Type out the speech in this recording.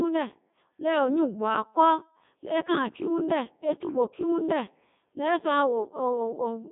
nɛ̀, ɗèwè nyuùŋ gbòȧ kɔɔ, e kȧàìŋ kiiuŋ nɛ̀, e tùwò kiiuŋ nɛ̀, d̀eweɛ̀ sɔa